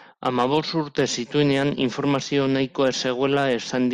Hamabost urte zituenean informazio nahikoa ez zegoela esan